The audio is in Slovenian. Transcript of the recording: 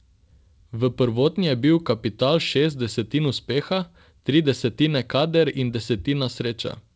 V prvotni je bil kapital šest desetin uspeha, tri desetine kader in desetina sreča.